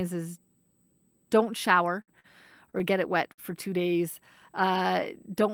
is, is don't shower or get it wet for two days. Uh, don't